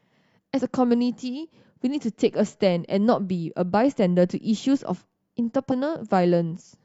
as a community we need to take a stand and not be a bystander to issues of interpersonal violence